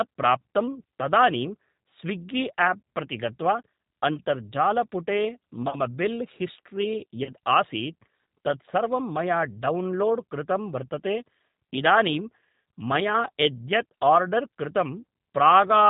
प्राप्तं तदानीं Swiggy app प्रति गत्वा अन्तर्जालपुटे मम बिल् हिस्ट्री यद् आसीत् तद् सर्वं मया डौन्लोड् कृतम् वर्तते इदानीं मया यद्यद् आर्डर् कृतं प्रागारभ्य